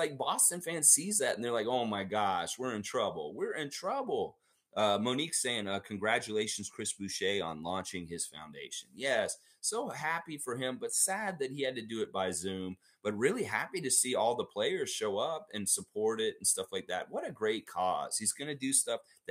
like Boston fans sees that and they're like, oh my gosh, we're in trouble. We're in trouble. Uh, Monique saying, uh, congratulations, Chris Boucher, on launching his foundation. Yes, so happy for him, but sad that he had to do it by Zoom, but really happy to see all the players show up and support it and stuff like that. What a great cause. He's going to do stuff to